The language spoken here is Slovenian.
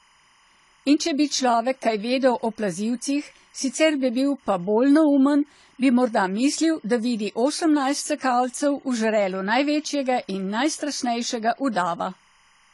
In če bi človek kaj vedel o plazilcih, sicer bi bil pa bolj neumen, bi morda mislil, da vidi osemnajst sekalcev v žrelu največjega in najstrašnejšega udava.